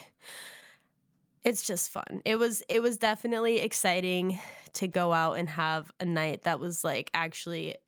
it's just fun it was it was definitely exciting to go out and have a night that was like actually